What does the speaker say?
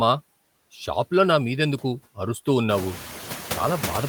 అమ్మా! షాప్లో నా మీదెందుకు అరుస్తూ ఉన్నావు, చాలా